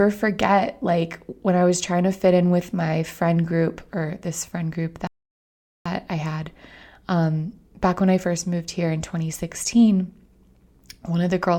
forget, like, when I was trying to fit in with my friend group or this friend group that I had. Um, back when I first moved here in 2016, one of the girls